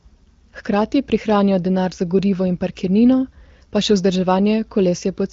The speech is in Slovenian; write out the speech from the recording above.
Hkrati prihranijo denar za gorivo in parkirnino, pa še vzdrževanje koles je